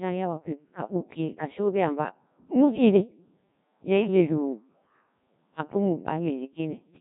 ya wa pịp ka ɓụk kịị, sụụd yamba mụd ịnị yaị lẹdụụk, apọ mụụm ɓaan lịịzị kịịnị